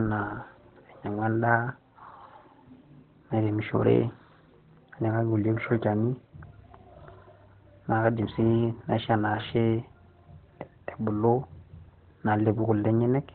anaa ainyiang'u endaa , nairemishore ,nainyiangaki kulie kishu olchani, naa kaidim sii naisho enaashe ebulu nalepu kule enyenek